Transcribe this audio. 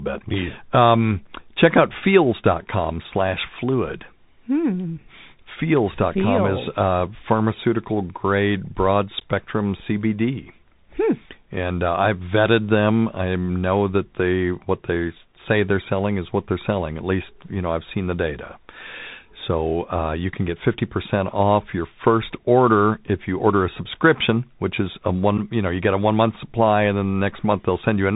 bit. Yeah. Um, check out feals.com slash fluid. Hmm. Feals.com Feals. is uh, pharmaceutical grade broad spectrum CBD. Hmm. And uh, I've vetted them. I know that they what they say they're selling is what they're selling. At least you know I've seen the data. So uh, you can get 50% off your first order if you order a subscription, which is a one, you know, you get a one month supply and then the next month they'll send you